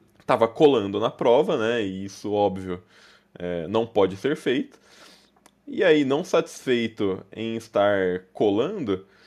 estava colando na prova, né? E isso, óbvio, é, não pode ser feito. E aí, não satisfeito em estar colando,